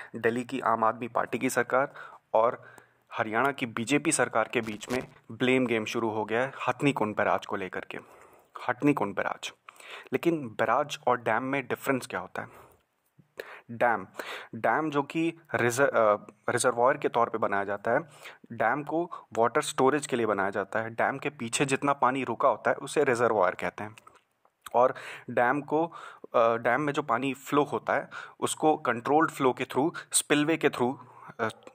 दिल्ली की आम आदमी पार्टी की सरकार और हरियाणा की बीजेपी सरकार के बीच में ब्लेम गेम शुरू हो गया है हथनी कुंड बैराज को लेकर के हथनी कुंड बैराज लेकिन बैराज और डैम में डिफरेंस क्या होता है डैम डैम जो कि रिजर रिजर्वायर के तौर पे बनाया जाता है डैम को वाटर स्टोरेज के लिए बनाया जाता है डैम के पीछे जितना पानी रुका होता है उसे रिजर्वायर कहते हैं और डैम को डैम में जो पानी फ़्लो होता है उसको कंट्रोल्ड फ़्लो के थ्रू स्पिलवे के थ्रू